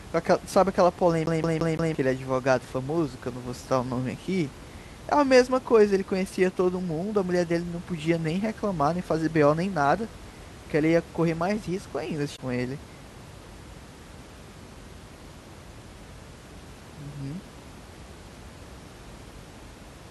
com aquela- sabe aquela polêmica daquele advogado famoso, que eu não vou citar o nome aqui? É a mesma coisa, ele conhecia todo mundo, a mulher dele não podia nem reclamar, nem fazer BO, nem nada, que ela ia correr mais risco ainda se com ele. Uhum,